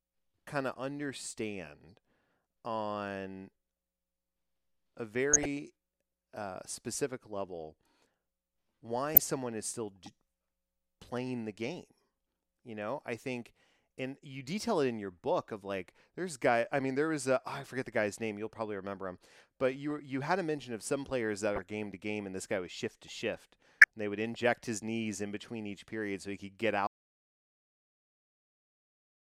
kind of understand on a very uh, specific level why someone is still d- playing the game. You know, I think, and you detail it in your book of like, there's guy. I mean, there was a oh, I forget the guy's name. You'll probably remember him, but you you had a mention of some players that are game to game, and this guy was shift to shift. And they would inject his knees in between each period so he could get out